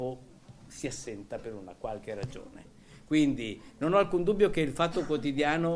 capo si assenta per una qualche ragione. Quindi non ho alcun dubbio che il fatto quotidiano